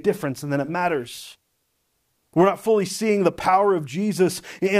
difference and then it matters. We're not fully seeing the power of Jesus in